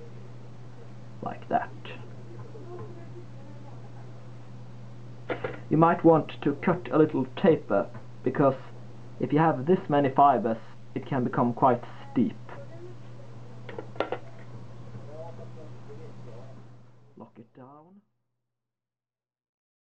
Like that. you might want to cut a little taper because if you have this many fibers it can become quite steep. Lock it down.